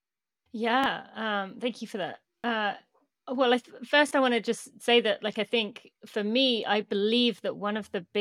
Yeah, um, thank you for that. Uh, well, I th- first, I want to just say that, like, I think for me, I believe that one of the